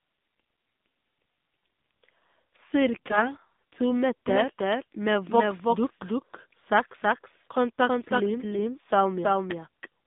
Cirka to meter med voksduk, saks, kontaktlim, salmiakk.